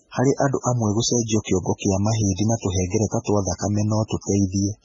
Harĩ andũ amwe gũcenjio kĩongo kĩa mahĩndĩ na tũhengereta twa thakame no tũteithie.